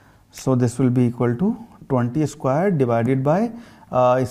so this will be equal to 20 square divided bye